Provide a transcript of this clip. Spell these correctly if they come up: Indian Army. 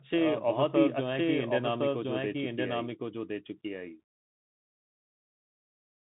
अ, बहुत ही अच्छे ऑफिसर्स जो हैं कि इंडियन आर्मी को जो दे चुकी है ये